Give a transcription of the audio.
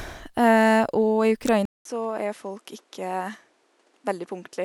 Og i Ukraina så er folk ikke veldig punktlig.